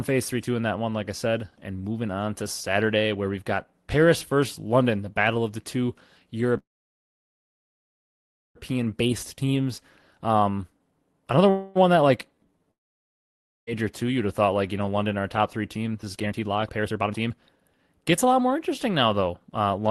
FaZe 3 2 in that one, like I said, and moving on to Saturday, where we've got Paris versus London, the battle of the two European based teams. Um, another one that, like, major two, you'd have thought, like, you know, London our top three team. This is guaranteed lock. Paris our bottom team. Gets a lot more interesting now, though. Uh,